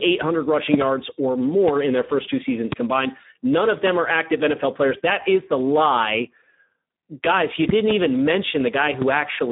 rushing yards or more in their first two seasons combined. None of them are active NFL players. That is the lie. Guys, you didn't even mention the guy who actually